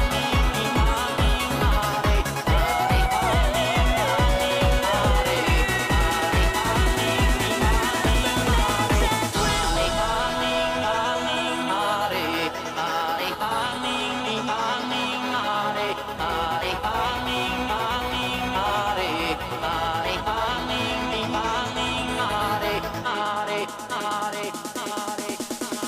Hare, Hare, Hare.